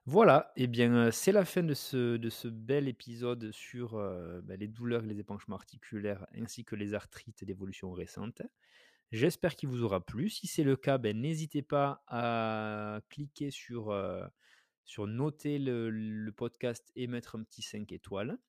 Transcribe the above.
Voilà, et eh bien, euh, c'est la fin de ce bel épisode sur, euh, ben, les douleurs et les épanchements articulaires ainsi que les arthrites d'évolution récente. J'espère qu'il vous aura plu. Si c'est le cas, ben, n'hésitez pas à cliquer sur, euh, sur noter le podcast et mettre un petit 5 étoiles.